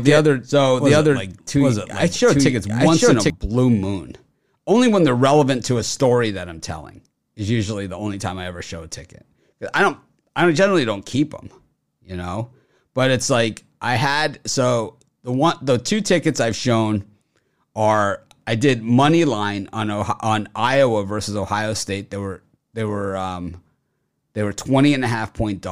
ticket. So the other was it like two? I show tickets once in a blue moon, only when they're relevant to a story that I'm telling. Is usually the only time I ever show a ticket. I don't. I don't, generally don't keep them, you know. But it's like I had so the one the two tickets I've shown are I did money line on Ohio, on Iowa versus Ohio State. They were they were um, they were 20 and a half point